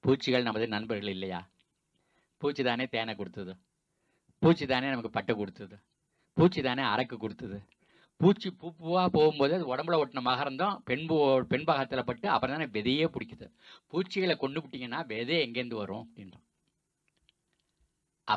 பூச்சிகள் நமது நண்பர்கள் இல்லையா பூச்சி தானே தேனை கொடுத்தது பூச்சி தானே நமக்கு பட்டை கொடுத்தது பூச்சி தானே அரக்கு கொடுத்தது பூச்சி பூ பூவாக போகும்போது அது உடம்புல ஒட்டின மகரந்தம் பெண் பெண்பாகத்தில் பட்டு அப்புறம் தானே விதையே பிடிக்குது பூச்சிகளை கொண்டு விட்டிங்கன்னா விதை எங்கேருந்து வரும் அப்படின்றோம்